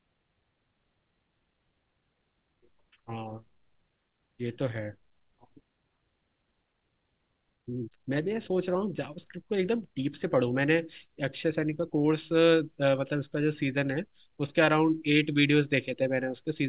हाँ, ये तो है हम्म, मैं भी ये सोच रहा हूँ जावास्क्रिप्ट को एकदम डीप से पढूं मैंने अक्षय सैनी का कोर्स मतलब उसका जो सीजन है उसके अराउंड एट वीडियोस देखे थे मैंने उसके सीजन